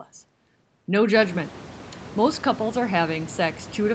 bless. No judgment. Most couples are having sex 2 to